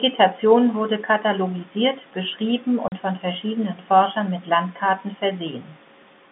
Vegetation wurde katalogisiert, beschrieben und von verschiedenen Forschern mit Landkarten versehen.